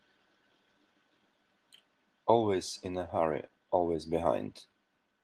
Always in a hurry, always behind.